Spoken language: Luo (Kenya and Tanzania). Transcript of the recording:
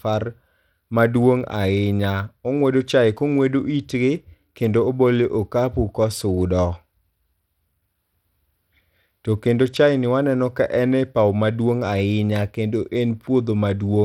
maduong' ahinya. Ong'wedo chai kongwedo itgi kendo obole okapu kosudo. To kendo chain ni waneno ka en a paw maduong' ahinya kendo e puodho maduong'